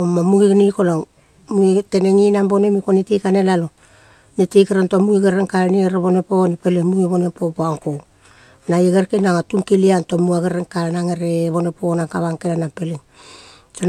omang munge gene kolang. Munge teneng ngenang bone ko nete ka nelalo nete keriong tong munge gereng kalne ere bone pone peleng munge bone po pang kong. Nae gere kenionga tungkele aong tong munga gereng kalong ere bone ponang ka bongkel peleng song